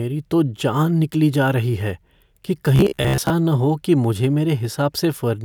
मेरी तो जान निकली जा रही है कि कहीं ऐसा ना हो कि मुझे मेरे हिसाब से